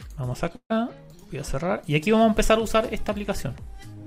Vamos acá, voy a cerrar. Y aquí vamos a empezar a usar esta aplicación,